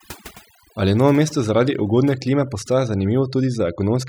Ali Novo mesto zaradi ugodne klime postaja zanimivo tudi za ekonomske